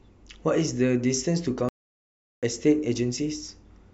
What IS The distance to Council Estate Agencies